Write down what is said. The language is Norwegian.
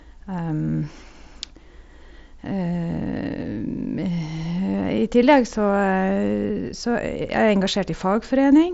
I tillegg så så er jeg engasjert i fagforening.